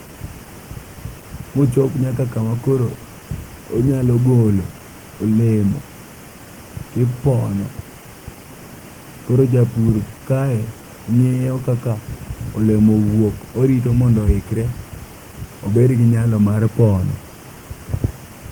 mochop nyaka koro onyalo golo olemo tipono. Koro japur kaye ng'iyo kaka olemo owuok orito mondo oikre obed gi nyalo mar pono.